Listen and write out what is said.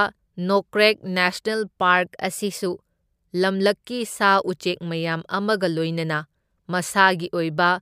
Nokrek national park ꯑꯁꯤꯁꯨ ꯂꯝꯂꯛꯀꯤ ꯁꯥ ꯎꯆꯦꯛ ꯃꯌꯥꯝ ꯑꯃꯒ ꯂꯣꯏꯅꯅ ꯃꯁꯥꯒꯤ ꯑꯣꯏꯕ